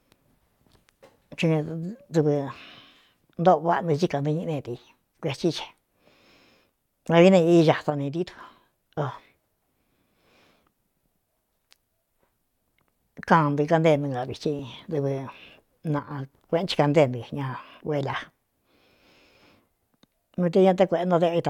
un ña dɨvɨ ntóꞌō váꞌa nɨ hí kānɨ ñɨꞌi nédi kuetí ce vavií ne ii ñātan ne tíítu kan ndɨ kantée ntɨ na viti dɨvɨ naꞌa kuéꞌen chi kantée ntɨ ña uelā nute ña tákuēꞌe nto déꞌé